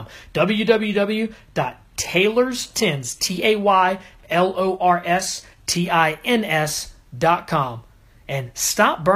www.taylorstins, T A Y L O R S T I N S com, and stop